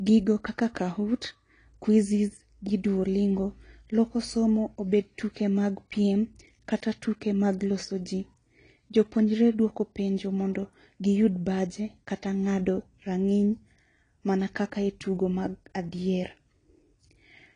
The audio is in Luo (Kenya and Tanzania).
Gigo kaka khahoot, kwizis gi duolingo loko somo obet tuke mag piem kata tuke mag loso ji. Jopuonjre duoko penjo mondo giyud baje kata ng'ado rang'iny mana kaka e tugo mag adier.